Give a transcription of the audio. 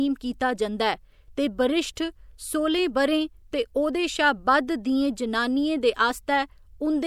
कीता जंदा ऐ, ते बरिश्ठ, सोह्‌लें ब'रें ते ओह्‌‌‌दे शा बद्ध दियें जनानियें दे आस्तै उं'दे